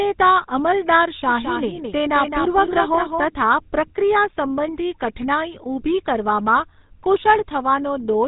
અમલદારશાહીને તેના પૂર્વગ્રહો તથા પ્રક્રિયા સંબંધી કઠિનાઈ ઊભી કરવામાં કુશળ થવાનો દોષ